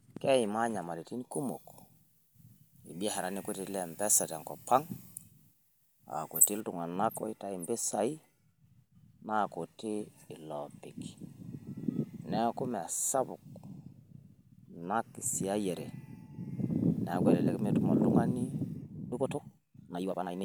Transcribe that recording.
Keimaa nyamalarin kumok ilbiasharani kutitik le m-pesa tenkop ang aa kutik iltung`anak oitayu mpisai naa kutik iloopik. Niaku imesapuk ina kisiayiare niaku, elelek metum oltung`ani dupoto nayieu apa